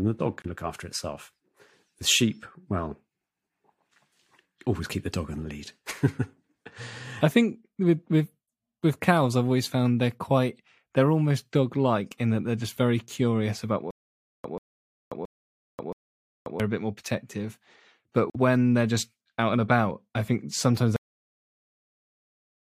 The dog can look after itself. The sheep, well, always keep the dog on the lead. I think with, with with cows, I've always found they're quite they're almost dog like in that they're just very curious about what's they're a bit more protective. But when they're just out and about, I think sometimes they're something